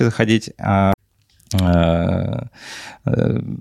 заходить. А, а, э,